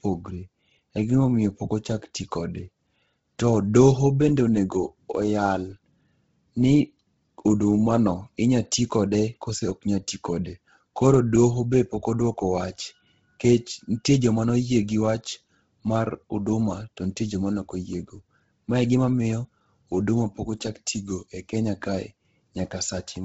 opogore. Egimomiyo pok ochak ti kode. To doho bende onego oyal ni Huduma inya ti kode kose ok nyal ti kode. Koro doho be pok odwoko wach, nikech nitie joma noyie gi wach mar Huduma to nitie jok ma nokoyie go. Ma e gimamiyo Huduma pok ochak ti go e kenya kae nyaka sache